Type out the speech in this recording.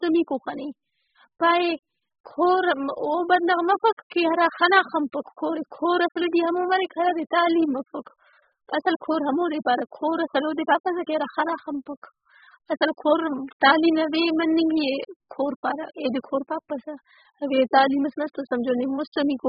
مسٹمیکو خن اے۔ پائہہ کور او بندغ مفک کہ ہرا بندغ خنا خنپ۔ کور اصل ئٹی ہمو مریک ہراد ئے تعلیم افک۔ اصل کور ہمود اے پارہ۔ کور اصل اودے پاپسہ کہ ہرا خن اٹ خنپک۔ اصل کور تعلیم نا بے مننگی اے کور پارہ۔ اگہ تعلیم ئس مس تو سمجھو نے مسٹمیکو